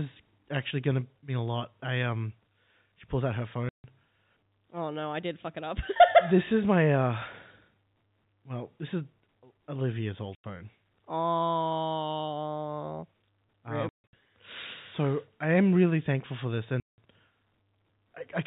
is actually going to mean a lot. I um, she pulls out her phone. Oh no, I did fuck it up. this is my uh, well, this is Olivia's old phone. Oh. Um, so I am really thankful for this, and I, I